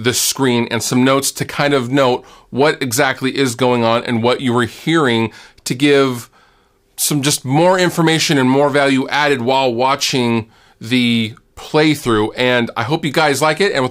the screen and some notes to kind of note what exactly is going on and what you were hearing to give some just more information and more value added while watching the playthrough. And I hope you guys like it. And